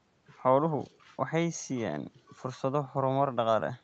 Xooluhu waxay siinayaan fursado horumar dhaqaale.